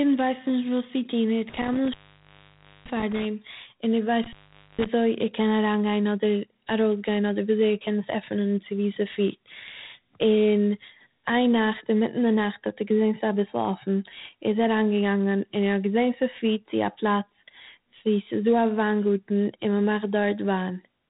קינד ווייסט נישט וואס צו טוהן, ער האט דעם, און ער ווייסט וויאזוי ער קען אריינגיין אדער ארויסגיין אדער וויאזוי ער קען עס עפענען און. און איין נאכט, אינמיטן דער נאכט האט ער געזעהן ס'איז אביסל אפן, איז ער אריינגעגאנגען און געזעהן ס'פירט צו א פלאץ וואו ס'איז דא א וויינגארטן און מען מאכט דארט וויין